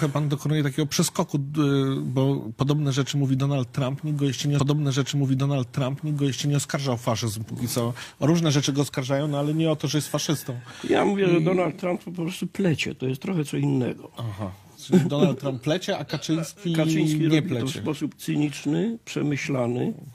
pan dokonuje takiego przeskoku, bo podobne rzeczy mówi Donald Trump. Nikt go jeszcze nie oskarżał o faszyzm póki co. O różne rzeczy go oskarżają, no ale nie o to, że jest faszystą. Ja mówię, I... że Donald Trump po prostu plecie. To jest trochę co innego. Aha. Czyli Donald Trump plecie, a Kaczyński, Kaczyński nie robi plecie. to w sposób cyniczny, przemyślany.